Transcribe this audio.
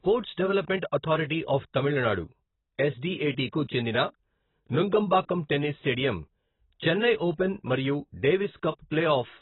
sports development authority of Tamil Nadu, S D A T కు చెందిన Nungambakkam tennis stadium Chennai open మరియు Davis cup play of